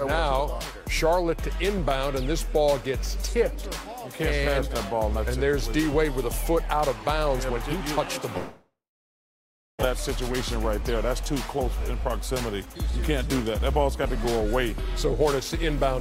Now, now Charlotte to inbound, and this ball gets tipped can't pass that ball. And, and there's D Wade with a foot out of bounds yeah, when he you, touched the that situation right there. That's too close in proximity. You can't do that. That ball's got to go away. So Hornets inbound